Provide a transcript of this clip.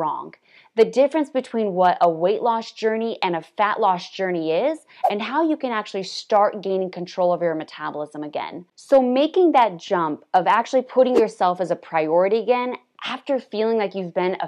wrong, the difference between what a weight loss journey and a fat loss journey is, and how you can actually start gaining control of your metabolism again. So, making that jump of actually putting yourself as a priority again after feeling like you've been a